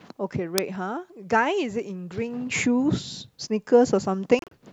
okay red ha guy is it in green shoes sneakers or something